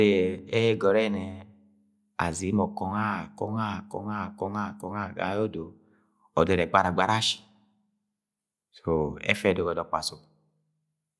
ọdọ-e- ẹgọrẹ azigi mọ kọngha-kọn-gha-kọngha-kọngha gayẹodo ọdọd ẹ gbara-gbara ashi, so effa ẹdọk-ẹdọk kpasuk